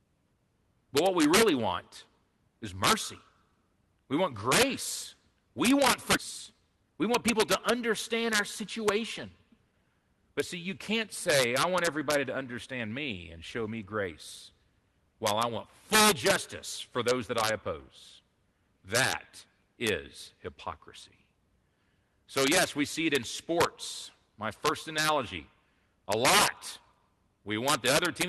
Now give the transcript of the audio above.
But what we really want is mercy. We want grace. We want forgiveness. We want people to understand our situation. But see, you can't say, I want everybody to understand me and show me grace, while I want full justice for those that I oppose. That is hypocrisy. So, yes, we see it in sports. My first analogy a lot. We want the other team